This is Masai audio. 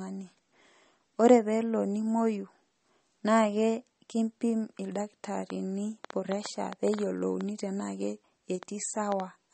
Ore pelo nimoyu, na kekimpim ildakitarini pressure peyiolouni tenaa ketii sawa,